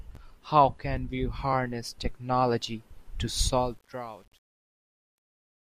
How can we harness technology to solve drought and famine?